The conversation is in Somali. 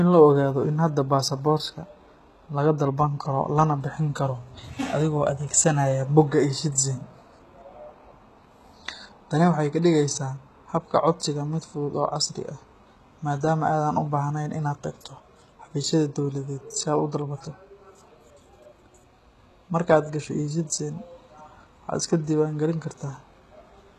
in la ogaado in hadda basaborka laga dalban karo lana bixin karo adigoo adeegsanaya bogga E-citizen. Tani waxay ka dhigaysaa habka codsiga mid fudud oo casri ah, maadaama aadan u baahnayn in aad tagto xafiisyada dowladeed si aad u dalbato. Marka aad gasho E-citizen, waxaad iska diiwaangelin kartaa,